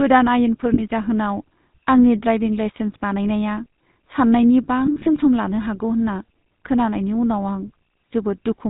गोदान आयेनफोरनि जाहोनाव आंनि ड्राइभिं लाइसेन्स बानायनाया सान्नायनि बांसिन सम लानो हागौ होन्ना खोनानायनि उनाव आं जोबोद दुखु